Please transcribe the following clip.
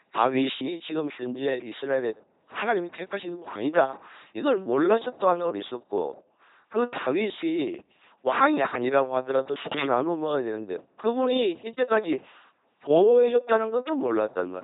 다윗이 지금 현재 이스라엘의 하나님이 택하신 왕이다. 이걸 몰라서 또한 어리석고 그 다윗이 왕이 아니라고 하더라도 조금 나누어 먹어야 되는데 그분이 이때까지 보호해줬다는 것도 몰랐단 말이에요.